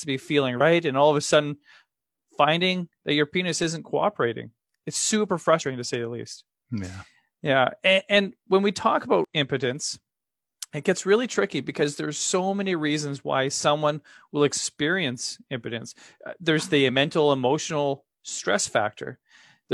to be feeling right and all of a sudden finding that your penis isn't cooperating? It's super frustrating to say the least. Yeah. Yeah. And, and when we talk about impotence, it gets really tricky because there's so many reasons why someone will experience impotence. Uh, there's the mental, emotional stress factor.